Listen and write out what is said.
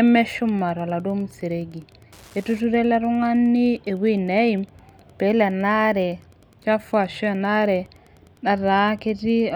nemeshuma toladuo museregi etuturo ele tung'ani enaduo wueji neim peelo ena are chafu ashu ena are nataa ketii